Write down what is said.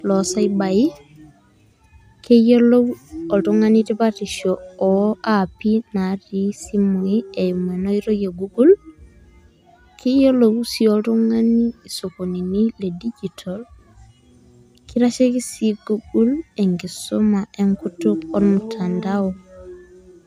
le cyber ii keyiolou oltung'ani tepatisho oo aapi naatii isimui eimu ena oitoi e google keyiolou sii oltung'ani isokonini le digital kitasheiki sii google enkisuma enkutuk ormutandao.